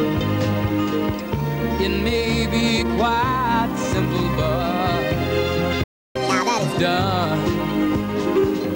It may be quite simple, but now that it's done,